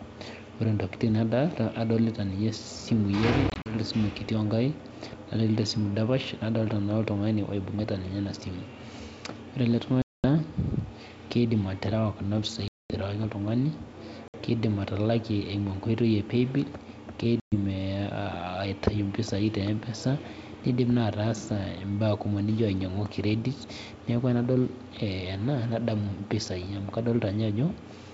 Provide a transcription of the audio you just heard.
ore si enkae toki nadolita adolita ninye simui are adolita esimu kiti nadolita esimu sapuk onkaik nadolita oltungani oibungita enasimu ore eletungani na kidim aterewa kuna pisai aterewaki oltungani kidim atalakie eimu enkoitoi e paybill kidim aitau mpisai eimu enkoitoi e empesa kidim naa ataasa mbaa kumok nino ainyangu credit neaku tanadol ena nadamu mpisai amu kadolta ajo